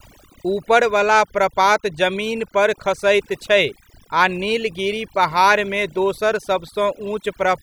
ऊपरवला प्रपात जमीन पर खसैत छै आ नीलगिरि पहाड़मे दोसर सबसँ ऊँच